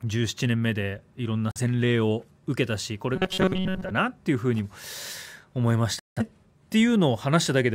17年目でいろんな洗礼を受けたしこれが北国なんだなっていうふうに思いましっていうのを話しただけで